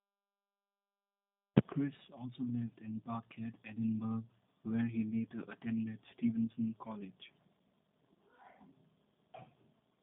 Chris also lived in Parkhead, Edinburgh where he later attended Stevenson College.